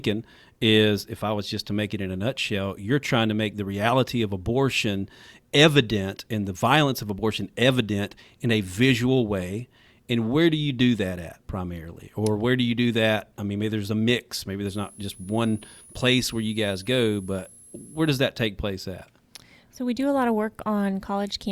Lincoln is if I was just to make it in a nutshell, you're trying to make the reality of abortion evident and the violence of abortion evident in a visual way. And where do you do that at primarily? Or where do you do that? I mean, maybe there's a mix. Maybe there's not just one place where you guys go, but where does that take place at? So we do a lot of work on college